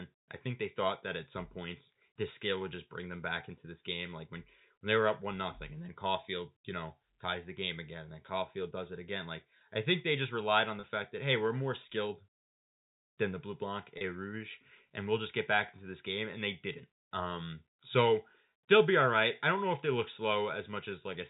I think they thought that at some points their skill would just bring them back into this game, like when, when they were up one nothing, and then Caufield, you know, ties the game again, and then Caufield does it again. Like I think they just relied on the fact that hey, we're more skilled than the Blue Blanc et Rouge, and we'll just get back into this game. And they didn't. Um, so they'll be all right. I don't know if they look slow as much as, like I